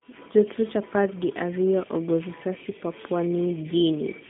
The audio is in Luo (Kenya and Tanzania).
jo twech apar gi ariyo ogo risasiPapua New Guinea.